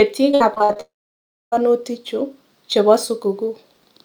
Ketyi kabwatetap panganutikchu chebo sukukuu.